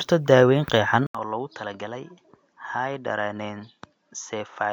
jirto daaweyn qeexan oo loogu talagalay hydranencephalyka.